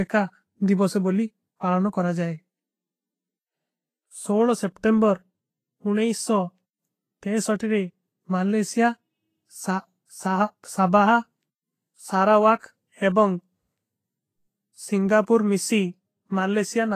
ଦିବୋସେ ବୋଲୀ ପାଲାନୋ କରା ଜାଏ ସୋଲୋ ସେପ୍ଟେଂବର। ମାଲେସିଯା ସାଭାହ ସାରାଵାକ ଏବଂଗ। ସିଂଗାପୂର ମିସୀ ମାଲେସିଯା